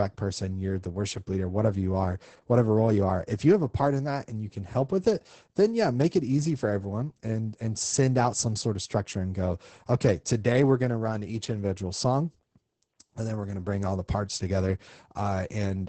person, you're the worship leader, whatever you are, whatever role you are. If you have a part in that and you can help with it, then yeah, make it easy for everyone and and send out some sort of structure and go, okay, today we're going to run each individual song and then we're going to bring all the parts together uh, and